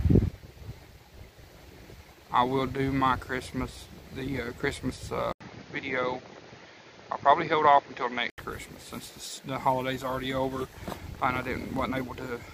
I will do my Christmas, the uh, Christmas uh, video. I probably held off until next Christmas since this, the holiday's already over, and I didn't wasn't able to